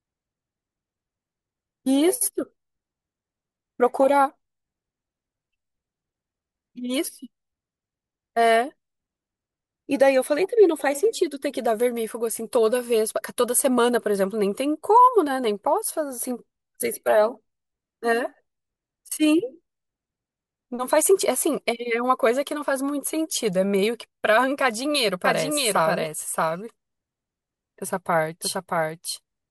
Isso. Procurar. Isso. é E daí eu falei também, não faz sentido ter que dar vermífugo assim toda vez, toda semana, por exemplo, nem tem como, né? Nem posso fazer assim, fazer isso pra ela, né? Sim, não faz sentido. Assim, é é uma coisa que não faz muito sentido. É meio que pra arrancar dinheiro, parece, sabe? Essa parte.